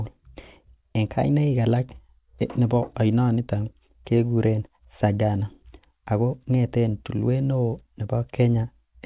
en kainaik alak nepo oinoniton kekuren Sagana ako ngeten tulwet neon nebo Kenya